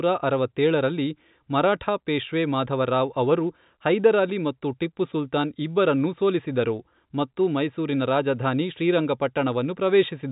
ಅರವತ್ತೇಳರಲ್ಲಿ, ಮರಾಠಾ ಪೇಶ್ವೆ ಮಾಧವರಾವ್ ಅವರು ಹೈದರಾಲಿ ಮತ್ತು ಟಿಪ್ಪು ಸುಲ್ತಾನ್ ಇಬ್ಬರನ್ನೂ ಸೋಲಿಸಿದರು ಮತ್ತು ಮೈಸೂರಿನ ರಾಜಧಾನಿ ಶ್ರೀರಂಗಪಟ್ಟಣವನ್ನು ಪ್ರವೇಶಿಸಿದರು.